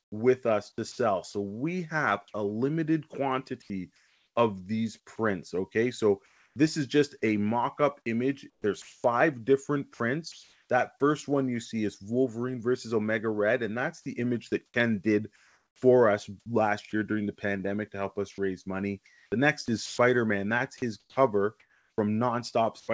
with us to sell. So we have a limited quantity of these prints. Okay. So this is just a mock up image. There's five different prints. That first one you see is Wolverine versus Omega Red. And that's the image that Ken did for us last year during the pandemic to help us raise money. The next is Spider Man. That's his cover from Nonstop Spider